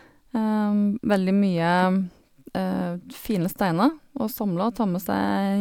Veldig mye fine steiner å samle og ta med seg